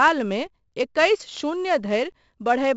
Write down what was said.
अन्तरालमे एकइस शून्य धरि बढ़यबाक